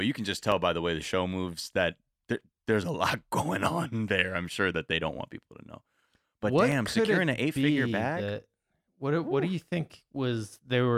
you can just tell by the way the show moves that there's a lot going on there. I'm sure that they don't want people to know. But what damn, securing an eight figure bag. That, what what do you think was they